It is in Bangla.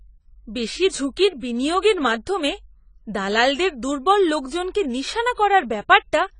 বেশি ঝুঁকির বিনিয়োগের মাধ্যমে দালালদের দুর্বল লোকজনকে নিশানা করার ব্যাপারটা